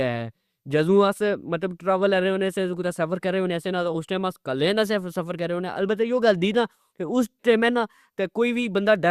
جدو آس مطلب ٹریول کرنے ہونے سیا سفر کرنے سیا نا اس ٹئم اسا کلے نا سفر کرنے ٍسا اس ٹئم نا کوئی بندا ڈرنا